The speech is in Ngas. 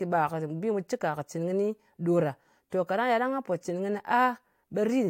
mu cika kɨ cɨn kɨni ɗo ɗa. To kaɗang nga pò cɨn kɨnɨ a, ɓe rit